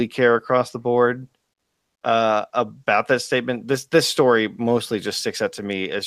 care across the board uh, about that statement. This this story mostly just sticks out to me as